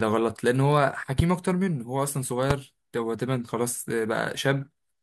ده غلط لان هو حكيم اكتر منه هو اصلا صغير هو تقريبا خلاص آه، بقى شاب